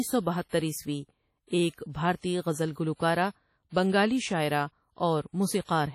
سو بہترعیسوی ایک بھارتی غزل گلوکارہ، بنگالی شاعرہ اور موسیقار